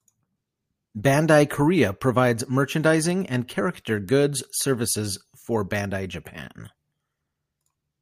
Bandai Korea provides merchandising and character goods services for Bandai Japan.